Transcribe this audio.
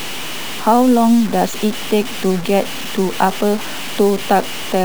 how long does it take to get to Upper Toh Tuck